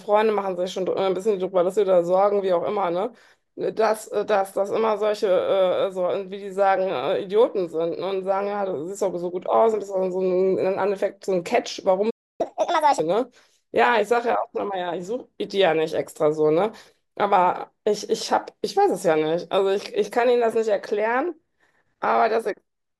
Freunde machen sich schon dr- äh, ein bisschen drüber lustig oder Sorgen, wie auch immer, ne? Dass, äh, dass, dass immer solche, äh, so, äh, wie die sagen, äh, Idioten sind, ne? Und sagen, ja, du siehst doch so gut aus und bist doch so ein, im Endeffekt so ein Catch, warum äh, immer solche, ne? Ja, ich sage ja auch nochmal, ja, ich suche die ja nicht extra so, ne? Aber ich, ich hab, ich weiß es ja nicht. Also ich, ich kann ihnen das nicht erklären. Aber das, ex-